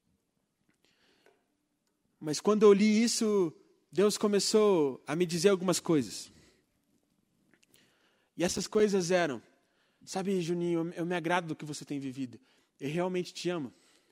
Mas quando eu li isso, Deus começou a me dizer algumas coisas. E essas coisas eram: Sabe, Juninho, eu me agrado do que você tem vivido. Eu realmente te amo.